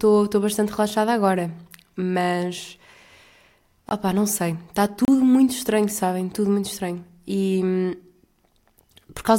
estou bastante relaxada agora. Mas. opá, não sei. Está tudo muito estranho, sabem? Tudo muito estranho. E. Hum, por causa